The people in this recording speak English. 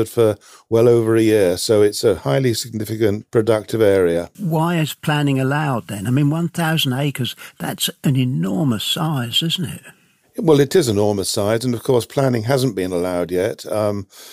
for well over a year. So it's a highly significant productive area. Why is planning allowed then? I mean, 1,000 acres, that's an enormous size, isn't it? Well, it is enormous size, and of course, planning hasn't been allowed yet. Um,